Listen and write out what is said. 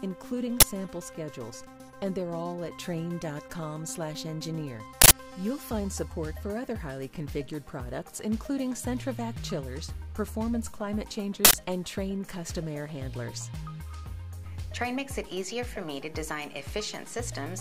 including sample schedules, and they're all at trane.com/engineer. You'll find support for other highly configured products, including CenTraVac chillers, performance climate changers, and Trane custom air handlers. Trane makes it easier for me to design efficient systems